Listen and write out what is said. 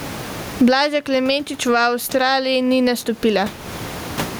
Blaža Klemenčič v Avstraliji ni nastopila.